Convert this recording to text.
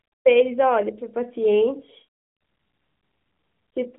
vez, olha, para paciente,